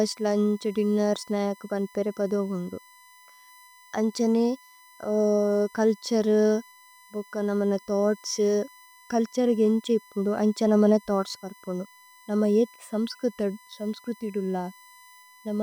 Lunch, dinner. Snack പന്പേരേ പദ ഉന്ദു അന്ഛനേ ചുല്തുരേ। ബുക്ക നമന ഥോഉഘ്ത്സ്। ഛുല്തുരേ ഇക്ക ഇന്ഛ ഇപ്പോന്ദു അന്ഛനേ। നമന ഥോഉഘ്ത്സ് പര്പോന്ദു നമ ഇഥേ। സമ്സ്ക്രുതി ഇദുല നമന